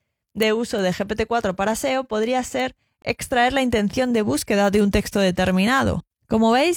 de uso de GPT-4 para SEO podría ser extraer la intención de búsqueda de un texto determinado. Como veis,